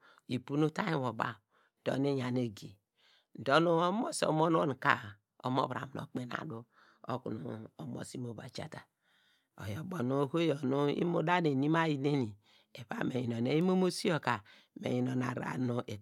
ipu nu utainwo baw dor nu iyam egi, dor nu omomsi omon wor ka omovuram nu okpen a du okunu omosi mo va ja- a ta, oyor ubo nu oho yor nu imo da neni nu imo ayi neni eva me yinone, imomisi yor ka me yinonen ahrar nu